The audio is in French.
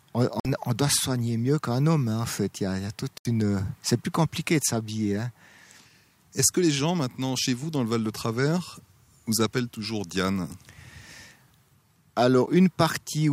on, doit se soigner mieux qu'un homme hein, en fait. Il y, a, toute une, c'est plus compliqué de s'habiller. Hein. Est-ce que les gens maintenant chez vous dans le Val de Travers vous appellent toujours Diane alors, une partie,